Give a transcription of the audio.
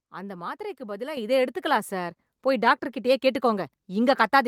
அந்த மாத்திரைக்கு பதிலா இத எடுத்துக்கலாம் சார்... போய் டாக்டர் கிட்டயே கேட்டுக்கோங்க... இங்க கத்தாதீங்க.